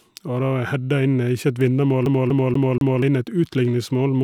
Og da heada inn, ikke et vinnermål, inn et utlikningsmål